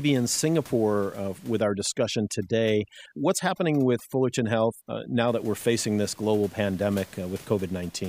maybe in Singapore uh, with our discussion today. What's happening with Fullerton Health uh, now that we're facing this global pandemic uh, with COVID 19?